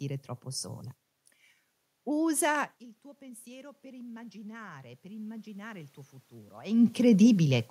troppo sola. Usa il tuo pensiero per immaginare, per immaginare il tuo futuro. È incredibile